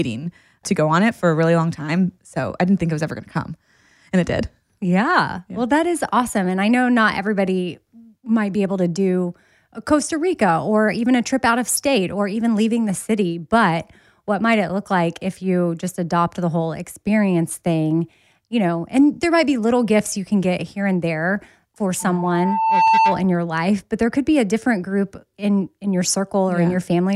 waiting to go on it for a really long time. So I didn't think it was ever going to come, and it did. Yeah. yeah. Well, that is awesome, and I know not everybody might be able to do Costa Rica or even a trip out of state or even leaving the city. But what might it look like if you just adopt the whole experience thing? You know, and there might be little gifts you can get here and there for someone or people in your life, but there could be a different group in in your circle or yeah. in your family